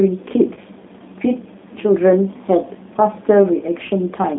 kids fit children had faster reaction